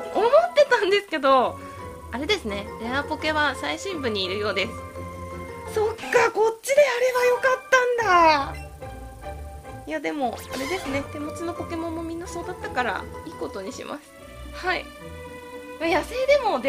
ってたんですけどあれですねレアポケは最新部にいるようですそっかこっちでやればよかったんだいやでもあれですね手持ちのポケモンもみんな育ったからいいことにしますはい野生でも出